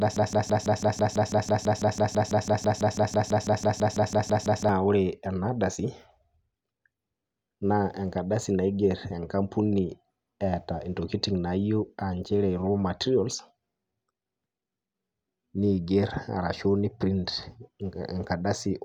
ore enkardasi naa enkardasi neiger enkampuni eeta ntokiting naayieu aa nchere materials ,neiptint enkardasi